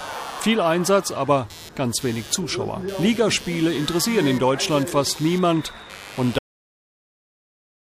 Viel Einsatz, aber ganz wenig Zuschauer. Ligaspiele interessieren in Deutschland fast niemand. Und